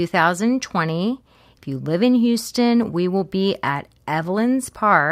2020. If you live in Houston, we will be at Evelyn's Park